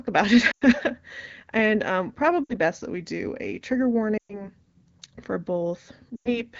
about it. and um, probably best that we do a trigger warning for both rape